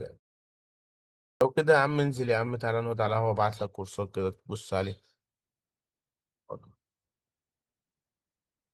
يعني لو كده يا عم انزل يا عم تعالى نقعد على القهوة أبعت لك كورسات كده تبص عليها